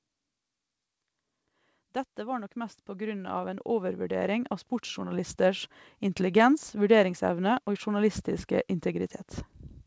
Dette var nok mest på grunn av en overvurdering av sportsjournalisters intelligens, vurderingsevne og journalistiske integritet.